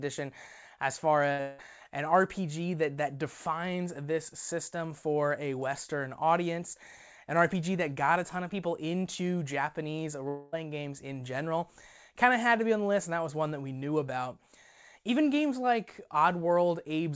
addition as far as an RPG that, that defines this system for a Western audience. An RPG that got a ton of people into Japanese role playing games in general. Kind of had to be on the list, and that was one that we knew about. Even games like Oddworld, Abe's